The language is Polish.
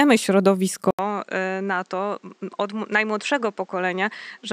środowisko y, na to od najmłodszego pokolenia,